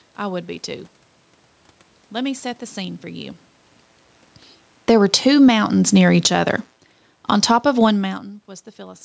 I would be too. Let me set the scene for you. There were two mountains near each other. On top of one mountain was the Philistine